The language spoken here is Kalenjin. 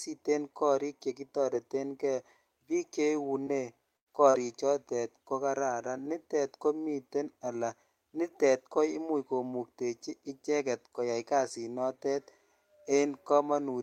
kesiiten korik che kitaretegei. Pik che iune korichotet ko kararan nitet komiten ala nitet ko imuch komugtechi icheget koyai kasinotet en kamanutiet